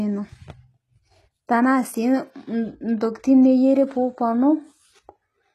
lino tenaa sii nayieri pee